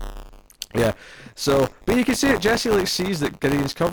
Yeah. So, but you can see it. Jesse like sees that Gideon's covering